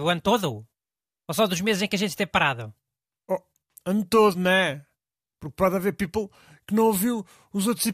ano todo? Ou só dos meses em que a gente esteve parado? Oh, ano todo, né? Porque pode haver people que não ouviu os outros